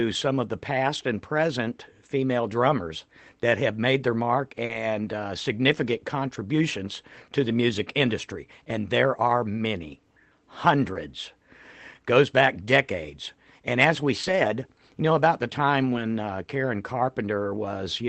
some of the past and present female drummers that have made their mark and uh, significant contributions to the music industry. And there are many, hundreds, goes back decades. And as we said, you know, about the time when uh, Karen Carpenter was, you